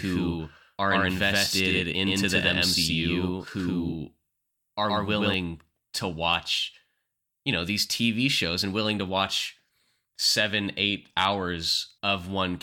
who are invested into the MCU who are willing to watch you know these TV shows and willing to watch seven, eight hours of one